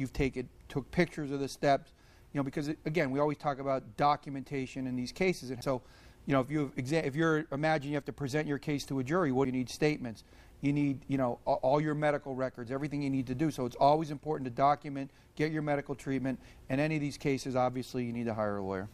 you've taken, took pictures of the steps, you know, because it, again, we always talk about documentation in these cases and So, you know, if you if you're imagine you have to present your case to a jury, what you need statements, you need you know all your medical records, everything you need to do. So it's always important to document, get your medical treatment. In any of these cases, obviously, you need to hire a lawyer.